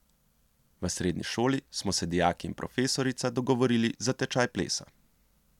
V srednji šoli smo se dijaki in profesorica dogovorili za tečaj plesa.